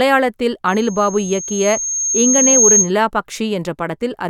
மலையாளத்தில் அனில் பாபு இயக்கிய 'இங்கனே ஒரு நிலாபக்ஷி' என்ற படத்தில்